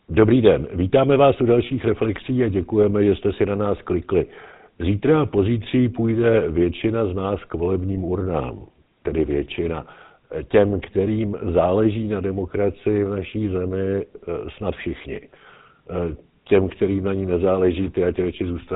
Dobrý den, vítáme vás u dalších reflexí a děkujeme, že jste si na nás klikli. Zítra a pozítří půjde většina z nás k volebním urnám, tedy většina. Těm, kterým záleží na demokracii v naší zemi, eh, snad všichni. Eh, těm, kterým na ní nezáleží, ty ať radši zůstanou